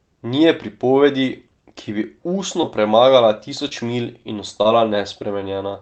Ni je pripovedi, ki bi ustno premagala tisoč milj in ostala nespremenjena.